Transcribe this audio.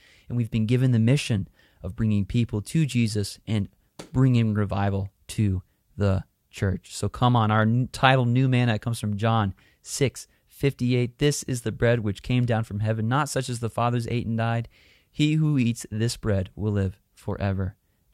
and we've been given the mission of bringing people to Jesus and bringing revival to the church. So come on, our title, New Manna, comes from John 6 58. This is the bread which came down from heaven, not such as the fathers ate and died. He who eats this bread will live forever.